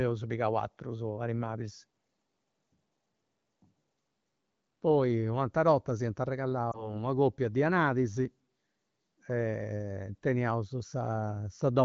dd'eus pigau aterus animalis. Poi u' atera 'orta s'iant arregallau una copia de anadis e teniaus sa sa domu